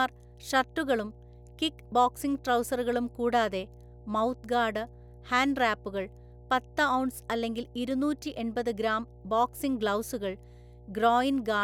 ഷർട്ടുകളും kickboxing ട്രൗസറുകളും കൂടാതെ mouth guard, hand റാപ്പുകൾ, പത്ത് ഔൺസ് അല്ലെങ്കിൽ ഇരുനൂറ്റിഎണ്‍പത് ഗ്രാം ബോക്സിങ് ഗ്ലൗസുകൾ, ഗ്രോയിൻ